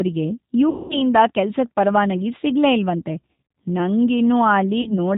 ಯು.ಕೆ.ಯಿಂದ ಕೆಲ್ಸದ್ ಪರವಾನಗಿ ಸಿಗ್ಲೇ ಇಲ್ವಂತೆ, ನಂಗಿನ್ನು ಆ ಲೀಗ್‌